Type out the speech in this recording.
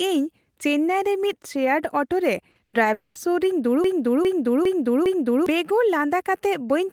ᱤᱧ ᱪᱮᱱᱱᱟᱭ ᱨᱮ ᱢᱤᱫ ᱥᱮᱭᱟᱨᱰ ᱚᱴᱳ ᱨᱮ ᱰᱟᱭᱵᱚᱨ ᱥᱩᱨ ᱨᱮᱧ ᱫᱩᱲᱩᱵᱼᱟ ᱵᱮᱜᱚᱨ ᱞᱟᱸᱫᱟ ᱠᱟᱛᱮᱜ ᱵᱟᱹᱧ